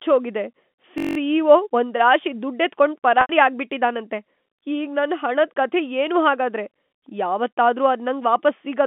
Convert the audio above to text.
ಮುಚ್ಚೋಗಿದೆ, CEO. ಒಂದ್ರಾಶಿ ದುಡ್ಡೆತ್ಕೊಂಡ್ ಪರಾರಿ ಆಗ್ಬಿಟಿದಾನಂತೆ, ಈಗ್‌ ನನ್‌ ಹಣದ್‌ ಕಥೆ ಏನು ಹಾಗಾದ್ರೆ? ಯಾವತ್ತಾದ್ರೂ ಅದ್‌ ನಂಗ್‌ ವಾಪಸ್‌